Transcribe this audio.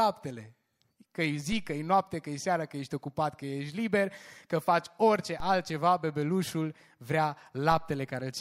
laptele. Că e zi, că e noapte, că e seara, că ești ocupat, că ești liber, că faci orice altceva, bebelușul vrea laptele care îl